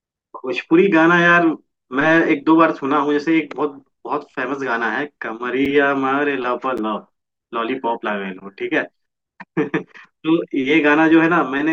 भोजपुरी गाना यार मैं एक दो बार सुना हूँ जैसे एक बहुत बहुत फेमस गाना है कमरिया मारे लप लप लॉलीपॉप लो ठीक है तो ये गाना जो है ना मैंने